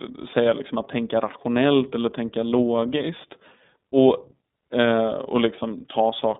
säga liksom att tänka rationellt eller tänka logiskt. Och, eh, och liksom ta sakerna